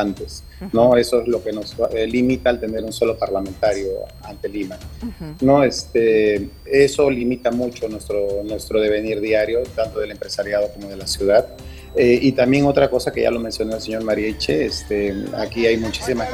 votantes, ¿no? Eso es lo que nos eh, limita al tener un solo parlamentario ante Lima, ¿no? Este, eso limita mucho nuestro devenir diario, tanto del empresariado como de la ciudad. Eh, y también otra cosa que ya lo mencionó el señor Marieche, este, aquí hay muchísima